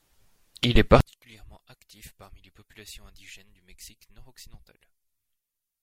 Il est particulierement actif parmi les populations indigènes du Mexique nord-occidental.